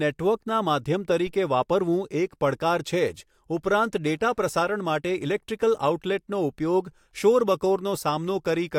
નેટવર્કના માધ્યમ તરીકે વાપરવું એક પડકાર છે જ ઉપરાંત ડેટા પ્રસારણ માટે ઈલેક્ટ્રીકલ ઓઉટલેટનો ઉપયોગ શોરબકોરનો સામનો કરી